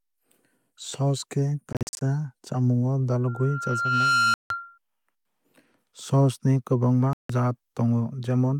Sauce khe kaisa chamung o dalogwui chajaknai manwui. Souce ni kwbangma jaat tongo jemon